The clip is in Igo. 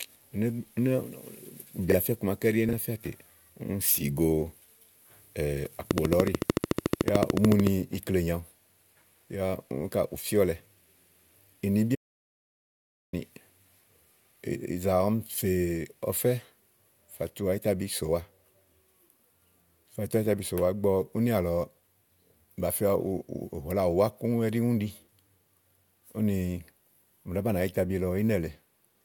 ù bì afia iku màa ɛɖi tè ùni sì go àkpò lɔ ɔ̀ɖi. Yá ùú muni ikle nyóo aɖu. Yá úni ká ùfíɔlɛ. ùnibí nàániì. Ìyìzà ɔmi fè ɔfɛ́ fátu áyitabi sòwa ígbɔ únì àlɔ úhla ùwà kóŋ úni ɖi. Úni ì ɖàá banìi àyítabi lɔ ínɛ̀ lèe.